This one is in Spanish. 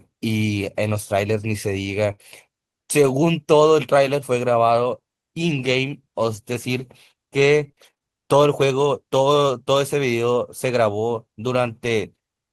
y en los trailers ni se diga. Según todo, el trailer fue grabado in-game, o es decir, que todo el juego, todo, todo ese video se grabó durante